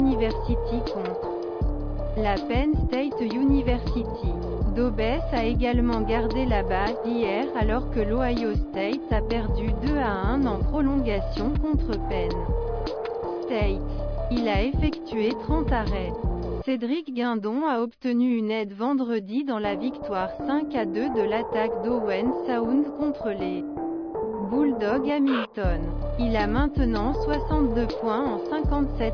University contre la Penn State University. Dobes a également gardé la base d'hier alors que l'Ohio State a perdu 2 à 1 en prolongation contre Penn State. Il a effectué 30 arrêts. Cédric Guindon a obtenu une aide vendredi dans la victoire 5 à 2 de l'attaque d'Owen Sound contre les Bulldogs Hamilton. Il a maintenant 62 points en 57